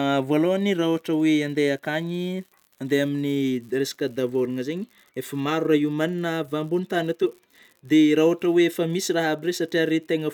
vôalôhany raha ôhatry oe andeha akagny, andeha amin'ny d-resaka davôlagna zegny, efa maro raha hiomagnana avy ambonin'ny tany atoy de raha ôhatry oe efa misy raha aby reo satria reo tegna